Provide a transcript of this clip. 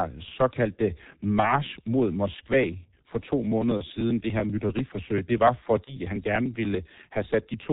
såkaldte march mod Moskva, for to måneder siden, det her mytteriforsøg, det var fordi, han gerne ville have sat de to